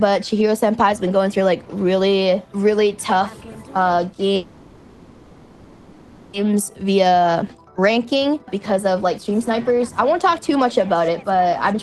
but Chihiro Senpai's been going through like really, really tough uh, games via ranking because of like stream snipers. I won't talk too much about it, but I've been